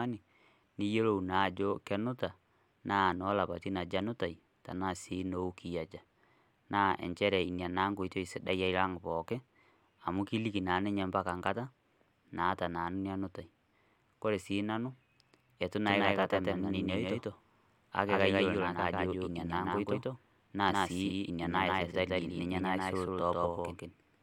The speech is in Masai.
niyiolou ajo enoo ilaipatina aja ore sii nanu atu aikata atem nena oitoi.